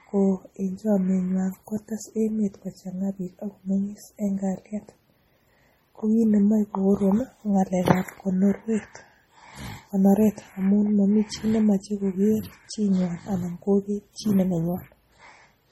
ko en chomnyenywan kotes emet kochang'a biik ak ko meng'is en kalyet. Ko kit nemoe kogorom ii ko ng'alekab konoret, amun momi chi nemoche koger chi nywan anan kobet chi ne nenywan